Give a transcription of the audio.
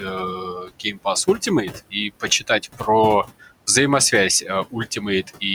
Game Pass Ultimate и почитать про взаимосвязь э, Ultimate